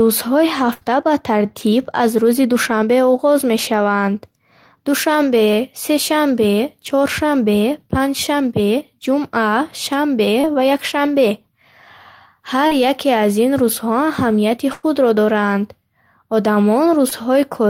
Рӯзҳои ҳафта ба тартиб аз рӯзи душанбе оғоз мешаванд: душанбе, сешанбе, чоршанбе, панҷшанбе, ҷумъа, шанбе ва якшанбе. Ҳар яке аз ин рӯзҳо аҳамияти худро доранд. Одамон рӯзҳои